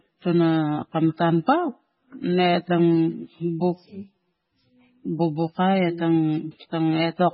pana kam matan pa ne tang buk bukai etang tang etok